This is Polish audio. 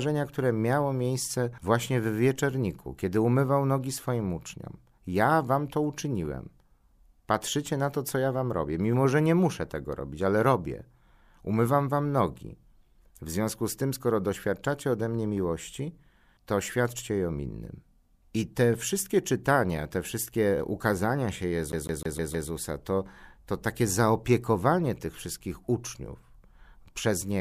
wydarzenia, które miało miejsce właśnie w wieczorniku, kiedy umywał nogi swoim uczniom. Ja wam to uczyniłem. Patrzycie na to, co ja wam robię, mimo że nie muszę tego robić, ale robię. Umywam wam nogi. W związku z tym, skoro doświadczacie ode mnie miłości, to świadczcie ją innym. I te wszystkie czytania, te wszystkie ukazania się Jezusa, to, to takie zaopiekowanie tych wszystkich uczniów przez